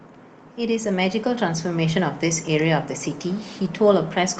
IT is A magical transformation of this area of the city he told A press